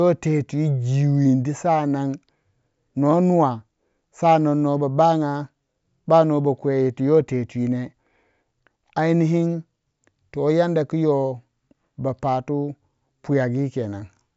yo te twi jiwindi ne sa an nan, no nuwa sa an nan, bo banga no ba kwe tiyo tino twi ne, ainihin to yadda ku yo bapatu pwiyagi kenan.